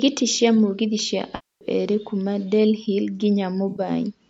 tigiti cĩa mũgithi cĩa erĩ kuuma Delhi nginya mumbai